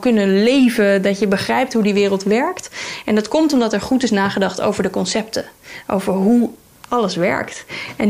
kunnen leven, dat je begrijpt hoe die wereld werkt. En dat komt omdat er goed is nagedacht over de concepten, over hoe alles werkt. En